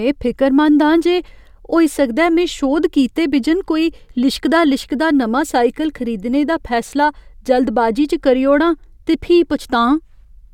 मैं फिकरमंद आं जे होई सकदा ऐ में शोध कीते बिजन कोई लिश्कदा लिश्कदा नमां साइकल खरीदने दा फैसला जल्दबाजी च करी ओड़ां ते फ्ही पछतांऽ।